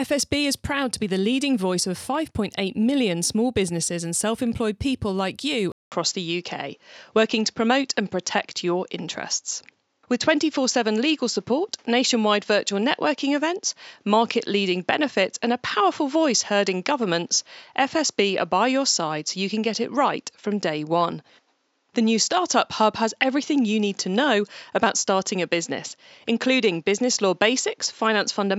FSB is proud to be the leading voice of 5.8 million small businesses and self employed people like you across the UK, working to promote and protect your interests. With 24 7 legal support, nationwide virtual networking events, market leading benefits, and a powerful voice heard in governments, FSB are by your side so you can get it right from day one. The new Startup Hub has everything you need to know about starting a business, including business law basics, finance